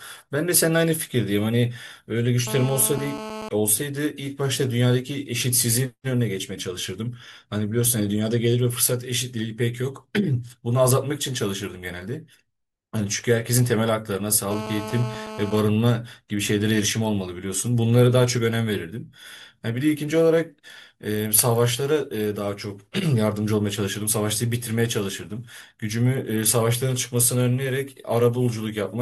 Ben de seninle aynı fikirdeyim. Hani öyle güçlerim olsa değil, olsaydı ilk başta dünyadaki eşitsizliğin önüne geçmeye çalışırdım. Hani biliyorsun hani dünyada gelir ve fırsat eşitliği pek yok. Bunu azaltmak için çalışırdım genelde. Hani çünkü herkesin temel haklarına sağlık, eğitim ve barınma gibi şeylere erişim olmalı biliyorsun. Bunlara daha çok önem verirdim. Ha, bir de ikinci olarak e, savaşlara e, daha çok yardımcı olmaya çalışırdım. Savaşları bitirmeye çalışırdım. Gücümü e, savaşların çıkmasını önleyerek arabuluculuk yapmak